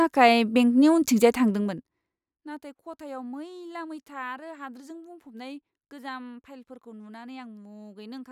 थाखाय बेंकनि उनथिंजाय थांदोंमोन, नाथाय खथायाव मैला मैथा आरो हाद्रिजों बुंफबनाय गोजाम फाइलफोरखौ नुनानै आं मुगैनो